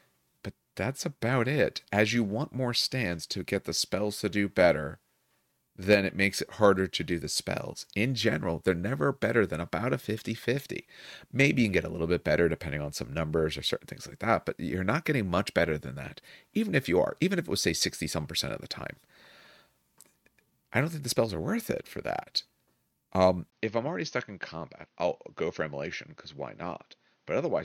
but that's about it as you want more stands to get the spells to do better then it makes it harder to do the spells in general they're never better than about a 50-50 maybe you can get a little bit better depending on some numbers or certain things like that but you're not getting much better than that even if you are even if it was say 60 some percent of the time I don't think the spells are worth it for that. Um, if I'm already stuck in combat, I'll go for immolation because why not? But otherwise,